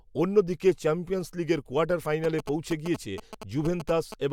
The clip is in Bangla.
অন্য দিকে চ্যাম্পিয়ন্স লিগের কোয়ার্টার ফাইনালে পৌঁছে গিয়েছে জুভেন্তাস